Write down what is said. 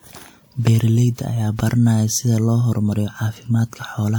Beeralayda ayaa baranaya sida loo horumariyo caafimaadka xoolaha.